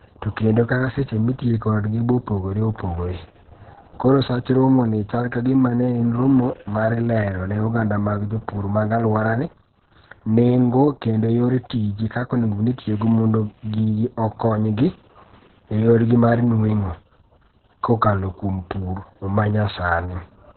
To kendo kata seche miteye kod gi be opogore opogore. Koro sach romo ni chal ka gima ne en romo mar lero ne oganda mag jopur mag aluora ni nengo kendo yor tij kako onengo iyiyoogodo mondo gigi okonygi e yor gi mar nueng'o kokalo kuom pur manyasani.